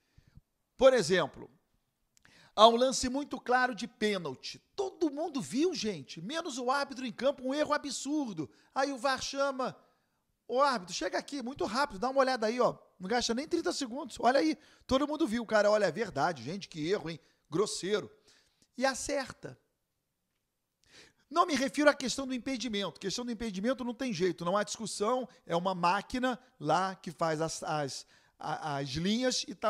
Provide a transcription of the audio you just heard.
Por exemplo, há um lance muito claro de pênalti. Todo mundo viu, gente, menos o árbitro em campo, um erro absurdo. Aí o VAR chama: "O árbitro, chega aqui muito rápido, dá uma olhada aí, ó. Não gasta nem 30 segundos. Olha aí, todo mundo viu, cara, olha, é verdade, gente, que erro, hein? Grosseiro. E acerta. Não me refiro à questão do impedimento. Questão do impedimento não tem jeito, não há discussão. É uma máquina lá que faz as, as, as linhas e está